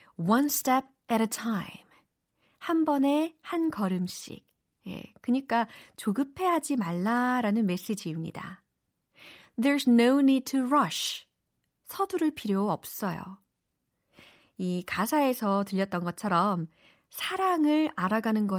One step at a time. 한 번에 한 걸음씩. 예, 그니까 조급해하지 말라라는 메시지입니다. There's no need to rush. 서두를 필요 없어요. 이 가사에서 들렸던 것처럼 사랑을 알아가는